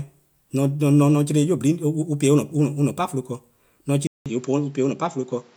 'weh, :mor 'on 'chle-eh :yee' 'nyene on po-eh 'de an-a' :chlee-deh 'di, :mor 'on chlee-eh :yee' on on po-eh 'de an-a 'chlee-deh 'di, mor 'on